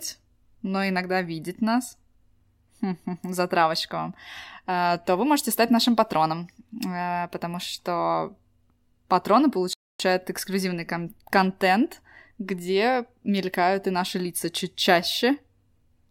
но иногда видеть нас, затравочка вам, э, то вы можете стать нашим патроном, э, потому что патроны получают эксклюзивный кон- контент, где мелькают и наши лица чуть чаще,